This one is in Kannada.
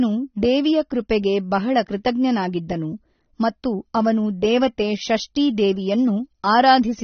ದೇವಿಯ ಕೃಪೆಗೆ ಬಹಳ ಕೃತಜ್ಞನಾಗಿದ್ದನು ಮತ್ತು ಅವನು ದೇವತೆ ಷಷ್ಠೀ ದೇವಿಯನ್ನು ಆರಾಧಿಸಿದನು.